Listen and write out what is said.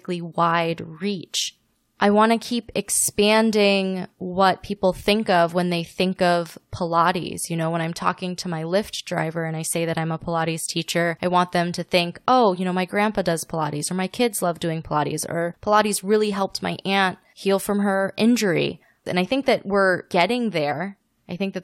wide reach. I want to keep expanding what people think of when they think of Pilates. You know, when I'm talking to my Lyft driver and I say that I'm a Pilates teacher, I want them to think, oh, you know, my grandpa does Pilates or my kids love doing Pilates or Pilates really helped my aunt heal from her injury. And I think that we're getting there. I think that